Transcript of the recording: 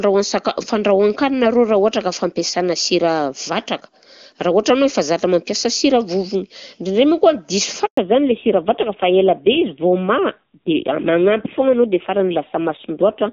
fandrahoan-tsaka- fandrahoan-kanina arô raha ohatra ka fampiasana sira vatraka, raha ohatra anao efa zatra mampiasa sira vovony, ndraindray manko a diso fatra izany le sira vatraka fa ela be izy vao maha dia a- magnampy foagna anao dia farany lasa masin-doatra